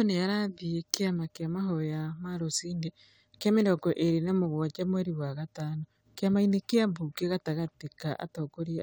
nĩ arathiĩ kĩama kĩa mahoya ma rũcinĩ kĩa mĩrongo ĩri na mũgwaja mweri wa gatano Kĩamainĩ kĩa Bunge gatagatĩ ka atongoria